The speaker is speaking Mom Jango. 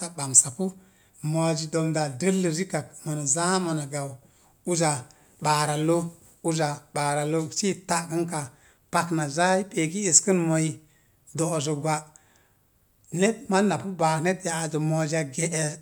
esak a ɓamsapu, moozi domdaa dəlləz rikak mona zaa mona gau, uza ɓaarallə, uza ɓaarallə sii dakənka. Pak na zaa i pe'ek i eskən mo̱o̱ ii do̱'o̱zə gwa. Net, maz napu baak net ya'atə mo̱o̱zi a ge̱'e̱k